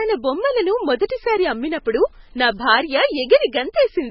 తన బొమ్మలను మొదటిసారి అమ్మినప్పుడు నా భార్య ఎగిరి గంతేసింది.